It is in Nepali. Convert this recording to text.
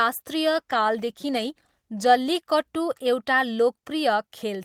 शास्त्रीय कालदेखि नै जल्लीकट्टु एउटा लोकप्रिय खेल